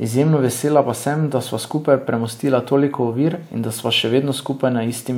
Izjemno vesela pa sem, da sva skupaj premostila toliko ovir in da sva še vedno skupaj na isti